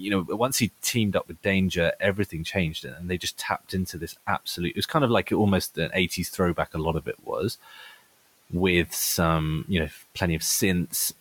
you know, once he teamed up with Danja, everything changed and they just tapped into this absolute, it was kind of like almost an 80s throwback, a lot of it was with some, you know, plenty of synths